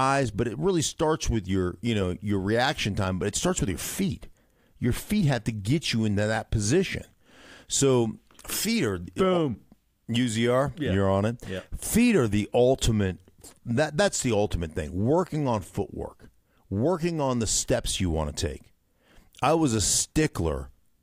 eyes, but it really starts with your, you know, your reaction time, but it starts with your feet. Your feet have to get you into that position. So feet are boom. UZR, yeah. you're on it. Yeah. Feet are the ultimate that that's the ultimate thing. Working on footwork, working on the steps you want to take. I was a stickler